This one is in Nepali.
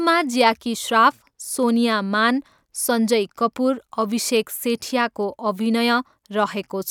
ज्याकी श्राफ, सोनिया मान, सन्जय कपुर, अभिषेक सेठियाको अभिनय रहेको